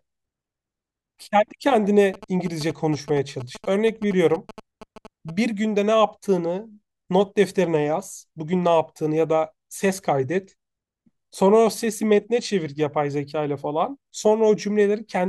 kendi kendine İngilizce konuşmaya çalış. Örnek veriyorum. Bir günde ne yaptığını not defterine yaz. Bugün ne yaptığını ya da ses kaydet. Sonra o sesi metne çevir yapay zeka ile falan. Sonra o cümleleri kendin